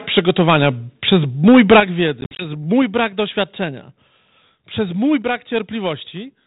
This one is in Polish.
przygotowania, przez mój brak wiedzy, przez mój brak doświadczenia, przez mój brak cierpliwości,